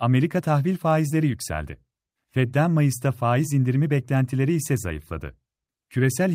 Amerika tahvil faizleri yükseldi. Fed'den Mayıs'ta faiz indirimi beklentileri ise zayıfladı. Küresel